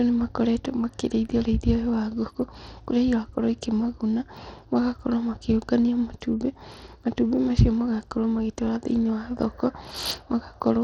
nĩ makoretwo makĩrĩithia ũrĩithia ũyũ wa ngũkũ, kũrĩa irakorwo ikĩmaguna, magakorwo makĩũngania matumbĩ, matumbĩ macio magakorwo magĩtwara thĩiniĩ wa thoko, magakorwo